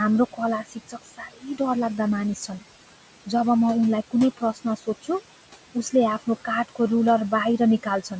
हाम्रो कला शिक्षक साह्रै डरलाग्दा मानिस छन्। जब म उनलाई कुनै प्रश्न सोध्छु, उसले आफ्नो काठको रुलर बाहिर निकाल्छन्।